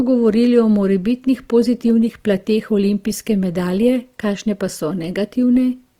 govorili o morebitnih pozitivnih plateh olimpijske medalje, kakšne pa so negativne?